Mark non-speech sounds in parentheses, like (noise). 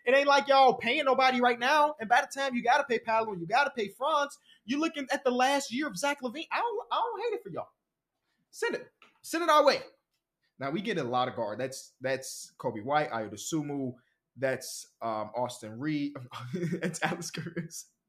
it ain't like y'all paying nobody right now. And by the time you gotta pay Paolo, you gotta pay Franz. you're looking at the last year of Zach LaVine. I don't, I don't hate it for y'all. Send it. Send it our way. Now we get a lot of guard. That's that's Coby White, Ayo Dosunmu, that's um, Austin Reed, (laughs) that's Alex Caruso,